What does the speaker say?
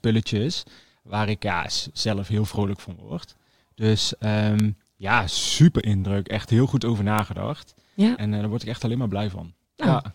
spulletjes. Waar ik ja, zelf heel vrolijk van word. Dus ehm, ja, super indruk. Echt heel goed over nagedacht. Ja. En eh, daar word ik echt alleen maar blij van. Nou, ja.